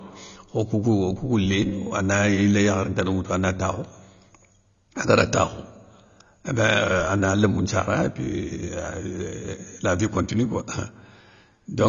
kho okoukou okoukou li, andagna yilé yakharé tana woutou, ana takhou, angana takhou ébein ana lémou nthiara épui euuh la vie continue koi, donc